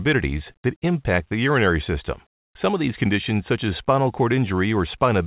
comorbidities that impact the urinary system, some of these conditions, such as spinal cord injury or spina